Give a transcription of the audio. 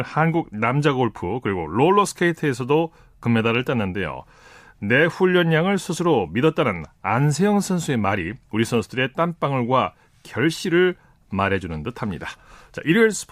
한국 남자 골프 그리고 롤러 스케이트에서도 금메달을 땄는데요. 내 훈련량을 스스로 믿었다는 안세영 선수의 말이 우리 선수들의 땀방울과 결실을 말해주는 듯합니다. 자, 일요일 스포츠